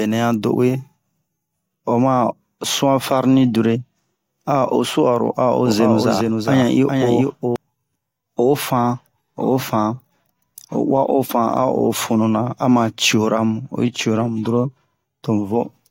benɛ a do uwe o ma suwan farni dure a o suharo a o senu za a yan ni o ofan ofan oyi uwa ofan a o fununa a ma ciora mu oyi ciora mu dron tomu vo